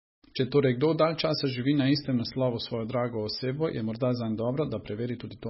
Če torej kdo dalj časa živi na istem naslovu s svojo drago osebo, je morda zanj dobro, da preveri tudi